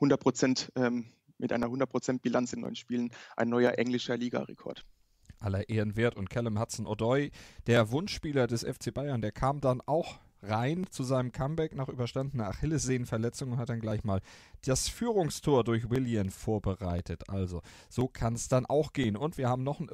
100 Ähm, mit einer 100%-Bilanz in neun Spielen ein neuer englischer Ligarekord aller Ehren wert. Und Callum Hudson-Odoi, der Wunschspieler des FC Bayern, der kam dann auch rein zu seinem Comeback nach überstandener Achillessehnenverletzung und hat dann gleich mal das Führungstor durch Willian vorbereitet. Also, so kann es dann auch gehen. Und wir haben noch einen